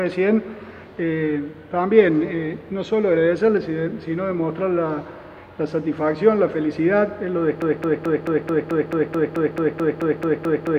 recién, eh, también eh, no solo agradecerle sino demostrar la la satisfacción, la felicidad, él lo describí,